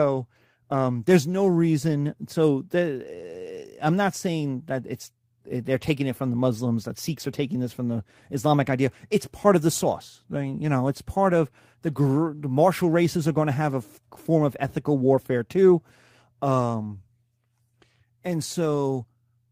So um, there's no reason. So the, I'm not saying that it's Eh, they're taking it from the Muslims, that Sikhs are taking this from the Islamic idea. It's part of the sauce. I mean, you know, it's part of the, gr- the martial races are going to have a f- form of ethical warfare too. Um, and so